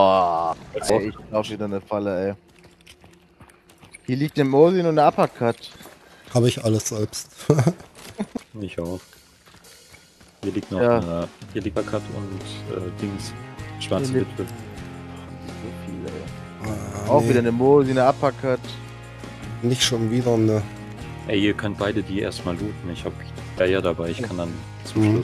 oh. Ey, ich brauch wieder eine Falle, ey. Hier liegt im Mosin und der Uppercut. Habe ich alles selbst. ich auch. Hier liegt noch, ja. ein, äh, hier liegt Uppercut und äh, Dings. Schwarze Witwe. So viele, ey. Ah, auch nee. wieder eine Mosin, eine Uppercut. Nicht schon wieder eine. Ey, ihr könnt beide die erstmal looten. Ich hab ja ja dabei, ich kann dann zum mhm.